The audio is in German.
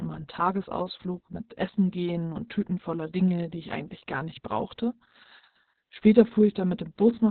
immer ein Tagesausflug mit Essen gehen und Tüten voller Dinge, die ich eigentlich gar nicht brauchte. Später fuhr ich dann mit dem Bus nach